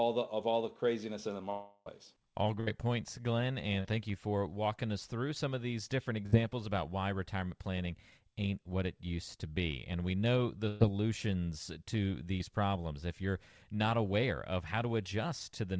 all the of all the craziness in the marketplace. All great points, Glenn, and thank you for walking us through some of these different examples about why retirement planning ain't what it used to be. And we know the solutions to these problems. If you're not aware of how to adjust to the